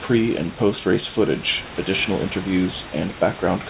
pre- and post-race footage, additional interviews, and background